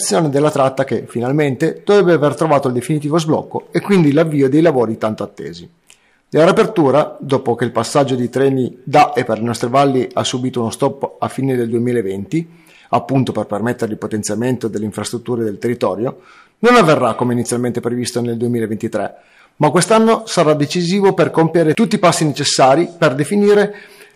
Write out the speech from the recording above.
della tratta che, finalmente, dovrebbe aver trovato il definitivo sblocco e quindi l'avvio dei lavori tanto attesi. La riapertura, dopo che il passaggio di treni da e per le nostre valli ha subito uno stop a fine del 2020, appunto per permettere il potenziamento delle infrastrutture del territorio, non avverrà come inizialmente previsto nel 2023, ma quest'anno sarà decisivo per compiere tutti i passi necessari per definire